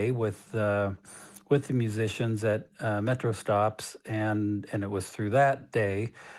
with uh, with the musicians at uh, Metro Stops, and and it was through that day